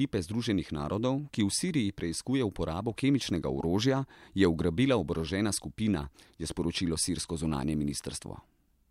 ekipe Združenih narodov, ki v Siriji preiskuje uporabo kemičnega orožja, je ugrabila oborožena skupina, je sporočilo sirsko zunanje ministrstvo.